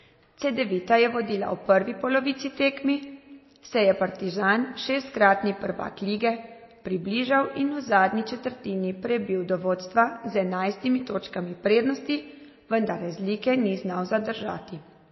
Cedevita je vodila v prvi polovici tekmi, se je Partizan, šestkratni prvak lige, približal in v zadnji četrtini prebil do vodstva z enajstimi točkami prednosti, vendar razlike ni znal zadržati.